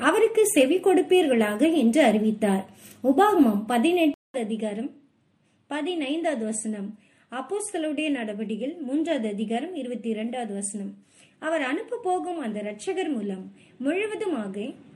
அவருக்கு செவி கொடுப்பீர்களாக என்று அறிவித்தார் உபாகமம் பதினெட்டாவது அதிகாரம் பதினைந்தாவது வசனம் அப்போஸ்தலுடைய நடவடிக்கையில் மூன்றாவது அதிகாரம் இருபத்தி இரண்டாவது வசனம் அவர் அனுப்ப போகும் அந்த இரட்சகர் மூலம் முழுவதுமாக